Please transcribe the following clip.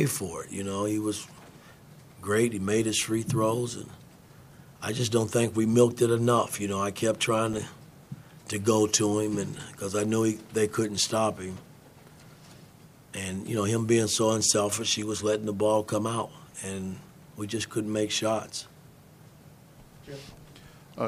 for it. You know, he was great. He made his free throws. And I just don't think we milked it enough. You know, I kept trying to, to go to him and because I knew he, they couldn't stop him. And, you know, him being so unselfish, he was letting the ball come out. And we just couldn't make shots. Uh,